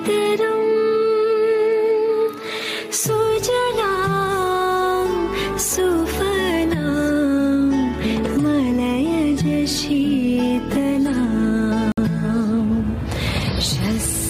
मातरम् सुजलां सुफना मलयजशीतलां शीतना